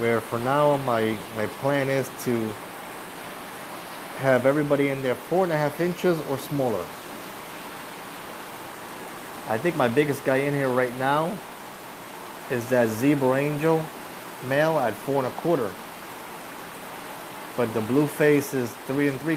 where for now my, my plan is to have everybody in there four and a half inches or smaller. I think my biggest guy in here right now is that Zebra Angel male at four and a quarter. But the blue face is three and three